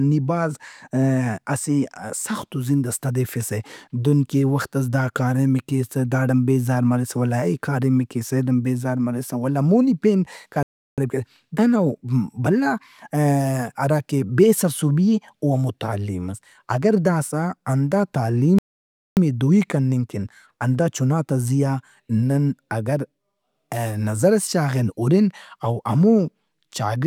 نی بھاز اسہ سختو زند ئس تدیفِسہ۔ دہنکہ وختس دا کاریم ئے کیسہ۔ داڑان بیزار مریسہ ولدا اَے کاریم ئے کیسہ۔ ایڑان بیزار مریسہ ولدا مونی پین کاریم کیسہ۔ دانا بھلا آ- ہرا کہ بے سرسہبی اے او ہمو تعلیم مس۔ اگر داسا ہندا تعلیم ئے دوئی کننگ کن، ہندا چُناتا زیا اگہ نن نظرس شاغِن ہُرن او ہمون چاگڑد